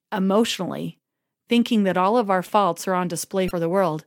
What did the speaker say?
emotionally, thinking that all of our faults are on display for the world,